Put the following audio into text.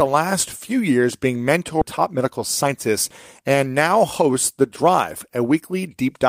the last few years being mentored top medical scientists and now hosts The Drive, a weekly deep